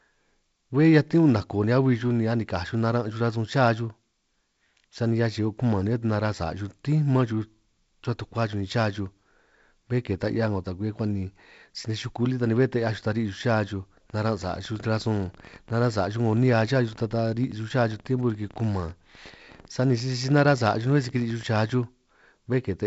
bé hiaj tiempo nako ni abi xuj ni anikaj xuj naran' xuj rasun cha xuj, sani hiaj achi'i kuman ni nara' sa' xuj ni tín man xuj rruhua tukua xuj, ni cha xuj bé ke ta 'hia 'ngo ta kwi akuan' nin si chuku lí ta ni bé ta 'hiaj xuj, ta ri' xuj cha xuj nara' sa' xuj rasun nara' sa' xuj 'ngo nihia cha xuj, ta ta ri' xuj cha xuj tiempo riki kuman sani sisi si nara' sa' xuj bé si kiri' xuj cha xuj, bé ke ta